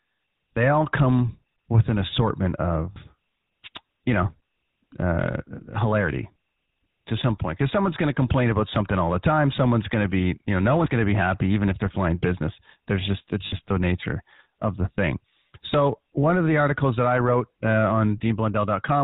They all come with an assortment of, you know, uh, hilarity to some point because someone's going to complain about something all the time. Someone's going to be, you know, no one's going to be happy even if they're flying business. There's just it's just the nature of the thing. So one of the articles that I wrote uh, on deanblundell.com